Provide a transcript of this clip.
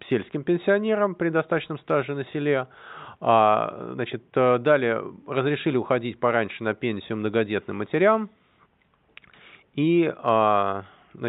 сельским пенсионерам при достаточном стаже на селе. А, значит, э, далее разрешили уходить пораньше на пенсию многодетным матерям. И а,